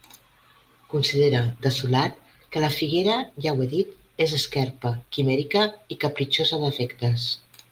Considere, desolat, que la figuera, ja ho he dit, és esquerpa, quimèrica i capritxosa d'afectes.